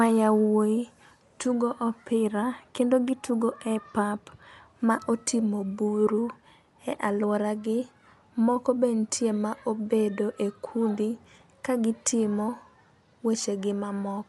ma yawuoyi tugo opira kendo gitugo e pap ma otimo buru e alworagi. Moko be nitie ma obedo e kundi ka gitimo wechegi mamoko.